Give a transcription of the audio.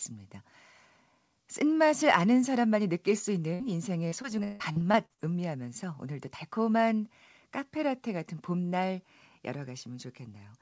같습니다. 쓴맛을 아는 사람만이 느낄 수 있는 인생의 소중한 단맛 음미하면서 오늘도 달콤한 카페라테 같은 봄날 열어가시면 좋겠네요.